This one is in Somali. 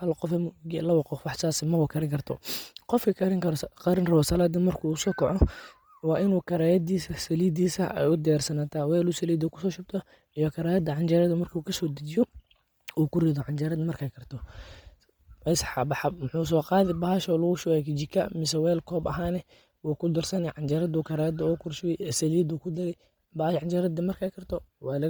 hal gof iyo lawa gof mawakarinkarto, gofka karinrawo saladi marku sokoco, wa inu larayadisa, salidisa udiyarsanata wal oo salida kushoshubta iyo karayada canjerada marku kasodajiyo, u kurida canjerada markay karto, bess wuxu soqadii bahadho lagushuway kajikaa mise mel kob ahan eh, wukudarsani canjerada u karaday kushuwii ee salida kudarii, mahashas canjerada markay karto